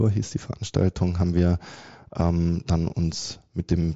hieß die Veranstaltung, haben wir ähm, dann uns mit dem